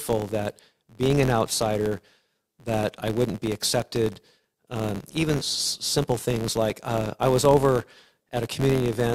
that being an outsider, that I wouldn't be accepted, um, even s- simple things like uh, I was over at a community event